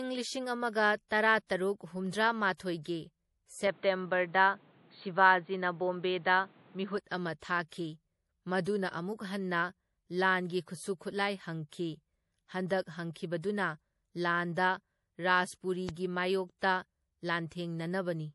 ꯂꯤꯁꯤꯡ ꯑꯃꯒ ꯇꯔꯥꯇꯔꯨꯛ ꯍꯨꯝꯗ꯭ꯔꯥ ꯃꯥꯊꯣꯢꯒꯤ ꯁꯦꯞꯇꯦꯝꯕꯔꯗ ꯁꯤꯕꯥꯖꯤꯅ ꯕꯣꯝꯕꯦꯗ ꯃꯤꯍꯨꯠ ꯑꯃ ꯊꯥꯈꯤ, ꯃꯗꯨꯅ ꯑꯃꯨꯛ ꯍꯟꯅ ꯂꯥꯟꯒꯤ ꯈꯨꯠꯁꯨ ꯈꯨꯠꯂꯥꯏ ꯍꯪꯈꯤ, ꯍꯟꯗꯛ ꯍꯪꯈꯤꯕꯗꯨꯅ ꯗꯥꯟꯗꯥ ꯔꯥꯖꯄꯨꯔꯤꯒꯤ ꯃꯥꯏꯌꯣꯛꯇ ꯂꯥꯟꯊꯦꯡꯅꯅꯕꯅꯤ꯫